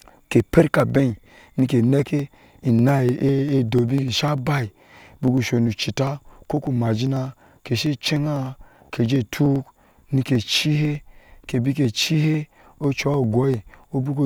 ke perka abɛ nike nake iŋai ido beki sa ba buku soni chita koku majina ke sai chaiyam ke je tuk nike chihe bke beke chihe ochu gwah beko